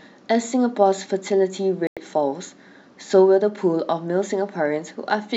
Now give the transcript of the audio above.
as Singapore's fertility rate falls so will the pool of male Singaporeans who are